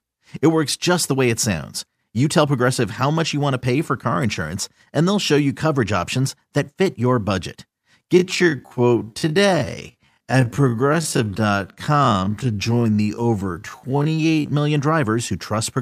It works just the way it sounds. You tell Progressive how much you want to pay for car insurance, and they'll show you coverage options that fit your budget. Get your quote today at progressive.com to join the over 28 million drivers who trust